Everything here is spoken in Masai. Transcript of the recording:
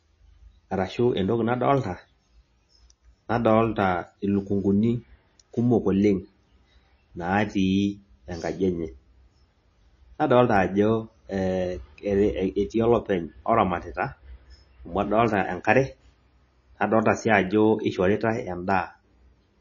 arashu entoki nadolta , nadolta ilikunguni kumok oleng , natii enkaji enye , nadolta ajo e etiii olopeny oramatita , amu adolta enkare ,nadolta sii ajo ishoritae endaa.